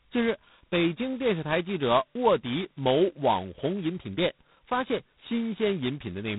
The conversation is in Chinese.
近日，北京电视台记者卧底某网红饮品店，发现新鲜饮品的内